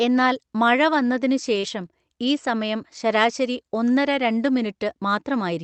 എന്നാല് മഴ വന്നതിനുശേഷം ഈ സമയം ശരാശരി ഒന്നര രണ്ടു മിനിറ്റ് മാത്രമായിരിക്കുന്നു.